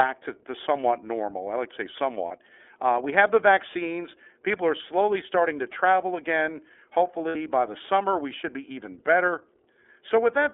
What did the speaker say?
back to, to somewhat normal. I like to say somewhat. Uh, we have the vaccines. People are slowly starting to travel again. Hopefully, by the summer, we should be even better. So, with that